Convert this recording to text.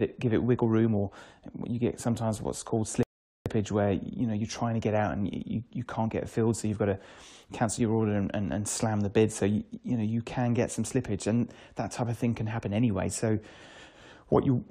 it, give it wiggle room, or you get sometimes what's called slippage, where you know you're trying to get out and you, you can't get filled, so you've got to cancel your order and, and, and slam the bid. So you, you know you can get some slippage, and that type of thing can happen anyway. So what you